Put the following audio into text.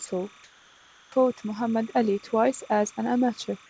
also fought Muhammad Ali twice as an amateur.